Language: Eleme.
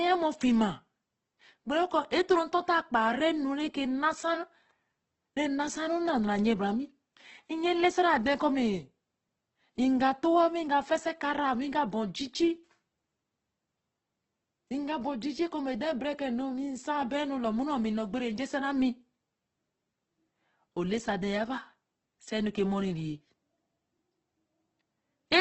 naa mi ofi ma gbere koo eita kpa ra nu re ke na sa ru na ra na ra yen bere mi eyen lese re than koo mi, ega to wa wei ga fa se ka ra wiga ba oji-jie, nga ba oji-jie koo mme daa ebere re keen nu re nsa bann e-nu lor mo ru bi nee ogpe re ejeseram, o lesa than ya baa se nura ke more o